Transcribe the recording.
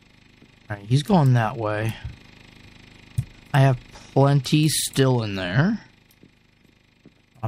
Alright, he's going that way. I have plenty still in there. I'm